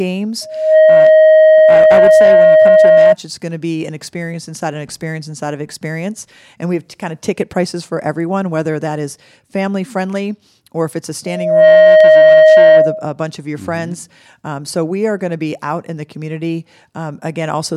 games. Uh, I, I, would say when you come to a match, it's going to be an experience inside an experience inside of experience. And we have t- kind of ticket prices for everyone, whether that is family friendly or if it's a standing room only because you want to cheer with a, a, bunch of your mm-hmm. friends. Um, so we are going to be out in the community, um, again, also